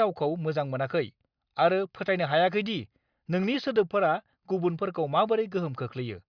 रावखौ मोजां मोनाखै आरो फोथायनो हायाखै दि नोंनि सोदोबफोरा गुबुनफोरखौ माबोरै गोहोम खोख्लैयो,